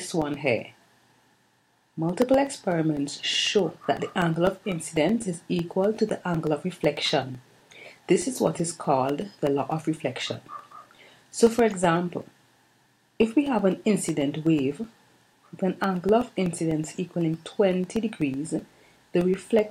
This one here. Multiple experiments show that the angle of incidence is equal to the angle of reflection. This is what is called the law of reflection. So for example, if we have an incident wave with an angle of incidence equaling 20 degrees, the reflected